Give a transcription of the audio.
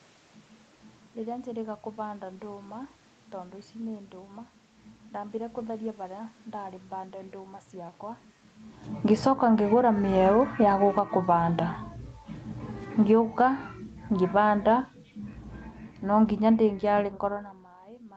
Rĩrĩa njĩrĩga kũvanda ndũma, tondũ ici nĩ ndũma, ndambire gũtheria harĩa ndarĩ bande ndũma ciakwa. Ngĩcoka ngĩgũra mĩeũ ya gũka kũvanda, ngĩũka ngĩvanda, no nginya ndĩngĩarĩ ngorwo na maaĩ